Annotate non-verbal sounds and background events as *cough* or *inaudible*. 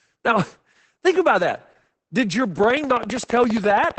Now, *laughs* think about that. Did your brain not just tell you that?